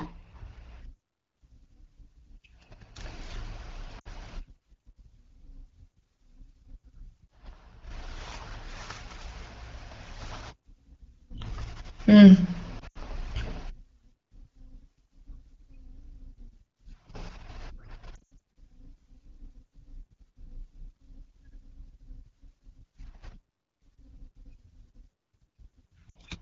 Mm,